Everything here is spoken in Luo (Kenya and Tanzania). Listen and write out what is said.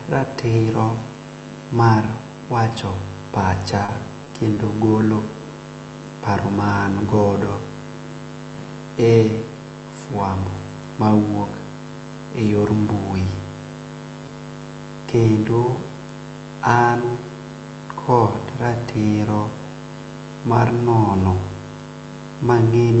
ratiro mar wacho pacha kendo golo paro ma an godo e fwambo mawuok e yor mbui. Kendo an kod ratiro mar nono ma ng'e